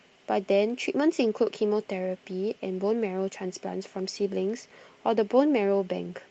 by then treatments include chemotherapy and bone marrow transplants from siblings or the bone marrow bank